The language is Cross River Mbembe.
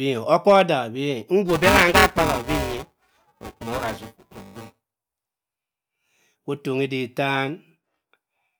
oh okur dha obi mm ngwu nbh bh cham ha paha obi nyi mo ha azu mo gwo, ottonghi idik ittam